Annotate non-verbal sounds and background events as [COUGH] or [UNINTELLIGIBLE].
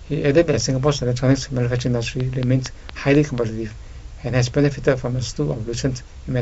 he added that Singapore's electronics manufacturing industry remained highly [UNINTELLIGIBLE] and has benefited from a slew of recent